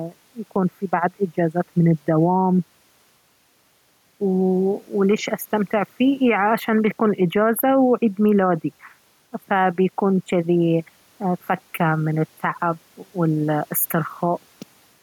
يكون في بعد إجازات من الدوام وليش أستمتع فيه؟ عشان بيكون إجازة وعيد ميلادي فبيكون جذي فكه من التعب والاسترخاء